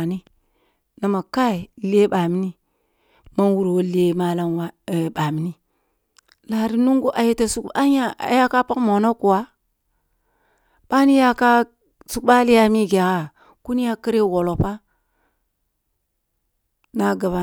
wane nama kai leh bamini mam wuru who leh mallam bamini, lari nungu a sungh anya ayeka pak moo kuwa? Bamini lari nungu a yete sugh anya ayaka pak mono kuwe? Bani yaka sugh bali a migyagi? Kuniya kareh wolo fa nag aba